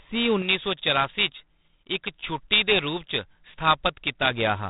इस्सी उन्नी सौ चरासी च इक छुट्टी दे रूप च स्थापत कीता गेआ